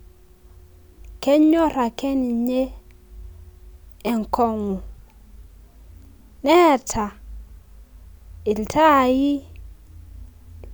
kenyor ake ninye enkongu Neeta ilntai loomuin